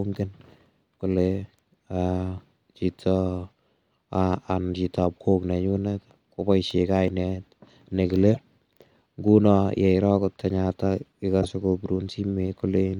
kongen kole chito anan chitoab kok nenyunet koboishe kainet nekile nguno yeiro akot tanyata ikose kobirun simet kolen